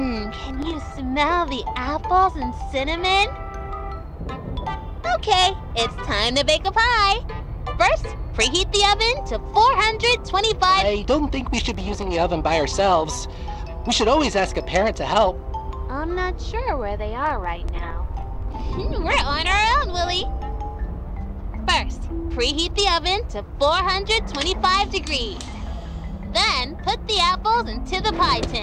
can you smell the apples and cinnamon? Okay, it's time to bake a pie. First, preheat the oven to 425... I don't think we should be using the oven by ourselves. We should always ask a parent to help. I'm not sure where they are right now. Hmm, we're on our own, Wooly. First, preheat the oven to 425 degrees. Then, put the apples into the pie tin.